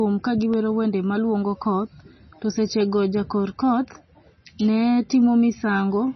ka giwero wende maluongo koth. To sechego jakor koth ne timo misango.